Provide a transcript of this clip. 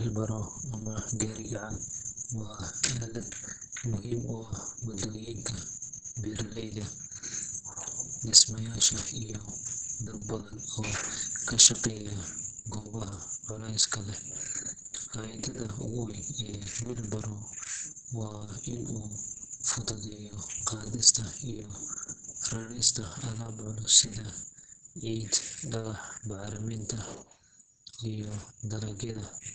Wheelbarrow ama gaari-gacan waa aalad muhiim u ah shaqooyinka beeraleyda, dhismayaasha, iyo dad badan oo ka shaqeeya goobaha culayska leh. Faa’iidada ugu weyn ee wheelbarrow waa in uu fududeeyo qaadista iyo rarista alaab culus sida ciid, dhagax, bacriminta, iyo dalagyada